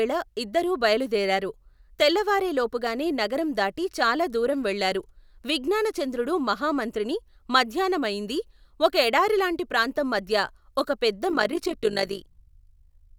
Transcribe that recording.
ఇద్దరూ బయలుదేరారు. తెల్లవారేలోపుగానే నగరం దాటి చాలా దూరం వెళ్ళారు. విజ్ఞానచంద్రుడు మహమంత్రిని మధ్యాహ్నమయింది. ఒక ఎడారిలాంటి ప్రాంతం మధ్య ఒక పెద్ద మర్రిచేట్టున్నది.